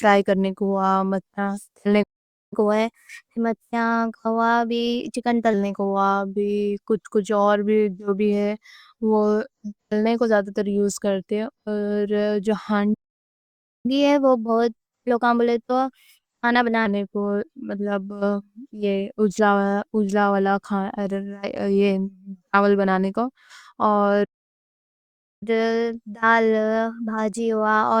کرنے کو ہُوا، خوا بھی چکن۔ تلنے کو وے بھی کچھ اور بھی جو بھی ہے وہ تلنے کو زیادہ تر یوز کرتے ہیں۔ اور جو ہانڈی ہے وہ بہت لوگاں بولے تو کھانا بنانے کو اُبلا والا کھانا اومل بنانے کو اور دال بھاجی ہُوا۔ اور